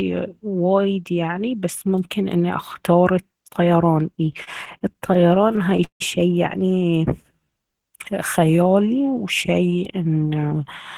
وايد يعني بس ممكن اني اختار الطيران الطيران هاي شي يعني خيالي وشي ان